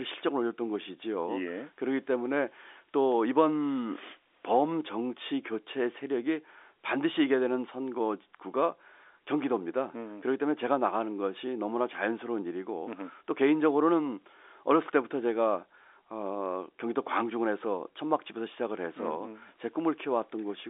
실적을 올렸던 것이지요. 예. 그러기 때문에 또 이번 범 정치 교체 세력이 반드시 이겨야 되는 선거구가 경기도입니다. 음. 그렇기 때문에 제가 나가는 것이 너무나 자연스러운 일이고 음또 음. 개인적으로는 어렸을 때부터 제가 어, 경기도 광주군에서 천막집에서 시작을 해서 음제 음. 꿈을 키워왔던 곳이고